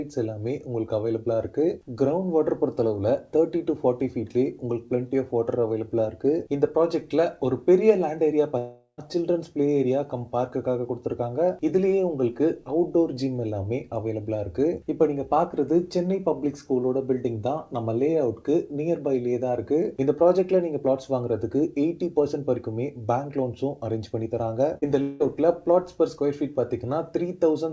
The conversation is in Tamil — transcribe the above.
லைட்ஸ் எல்லாமே உங்களுக்கு அவைலபிளாக இருக்குது கிரவுண்ட் வாட்டர் பொறுத்தளவில் தேர்ட்டி டு ஃபார்ட்டி ஃபீட்லேயே உங்களுக்கு பிளண்டி ஆஃப் வாட்டர் அவைலபிளாக இருக்குது இந்த ப்ராஜெக்டில் ஒரு பெரிய land area children's play area cum பார்க்குக்காக கொடுத்துருக்காங்க இதுலேயே உங்களுக்கு அவுட்டோர் ஜிம் எல்லாமே அவைலபிளாக இருக்குது இப்போ நீங்கள் பார்க்குறது சென்னை பப்ளிக் ஸ்கூலோட பில்டிங் தான் நம்ம லே அவுட்க்கு நியர்பைலேயே தான் இருக்குது இந்த ப்ராஜெக்ட்ல நீங்க பிளாட்ஸ் வாங்குறதுக்கு எயிட்டி பர்சன்ட் வரைக்குமே பேங்க் லோன்ஸும் அரேஞ்ச் பண்ணி தராங்க இந்த அவுட்ல பிளாட்ஸ் பர் ஸ்கொயர் ஃபீட் பார்த்தீங்கன்னா த்ரீ தௌசண்ட்